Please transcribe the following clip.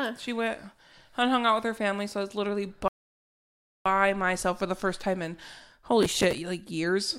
Yeah. She went and hung out with her family, so I was literally by myself for the first time in holy shit, like years.